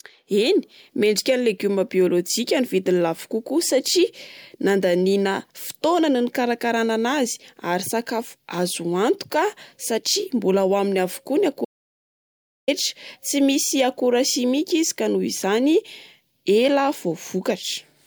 Eny, mendrika ny legioma biolojika ny vidiny lafo kokoa satria nandaniana fotoana ny nikarakarana anazy. Ary sakafo azo antoka satria mbola ao aminy avokoa ny akora rehetra. Tsy misy akora simika izy ka noho izany ela vao vokatra.